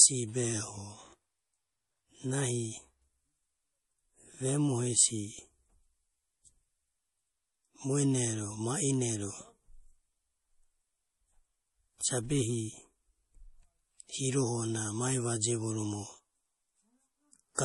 Hesi behoho nahi vehohesi muenero, maienero jabehi hiroho n amae vajevoromo